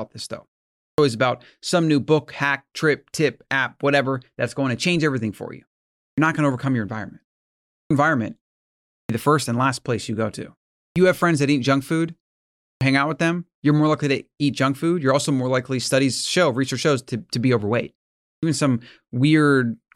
about this though. always about some new book, hack, trip, tip, app, whatever that's going to change everything for you. not going to overcome your environment. environment be the first and last place you go to. you have friends that eat junk food hang out with them, you're more likely to eat junk food. You're also more likely, studies show, research shows, to, to be overweight. even some weird